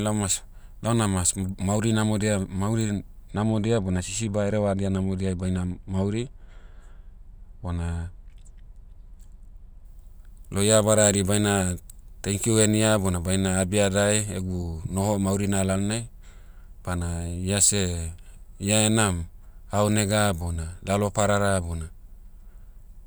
lau mas, launa mas, m- mauri namodia- mauri namodia bona sisiba herevadia namaodiai baina mauri. Bona, lohia bada hari baina, thankyou henia bona baina abia dae egu noho maurina lalonai, bana iase, ia enam, ao nega bona lalo parara bona,